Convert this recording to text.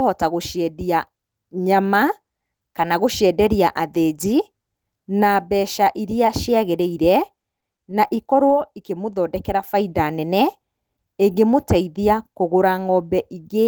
gũciendia nyama kana gũciendia athĩnji na mbeca ĩrĩa ciagĩrĩire na ikorwo ikĩmũthondekera baita nene ĩngĩmũteithia kũgũra ng'ombe ingĩ